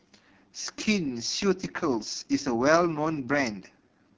Skin Ceuticals is a well known brand